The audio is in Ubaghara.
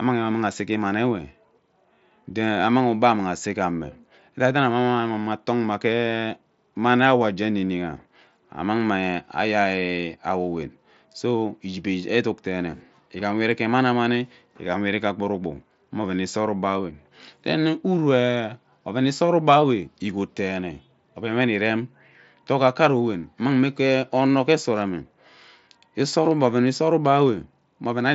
nwe then ammang ugba ammang ase ghame edadami ebe ammag me ah tong gee mani uya we agee nyiyiha amang me ayei awowen so ijebe eduk deene igham we ire gee manamani igham we ire gee ogwurugwu mme oven isak ugba ewe then uruu oven isoraugbe ewe igot deene oven we nnerem to ke akarowe magme one ghee sorame isora ove isora ugbe ewe mme oven wari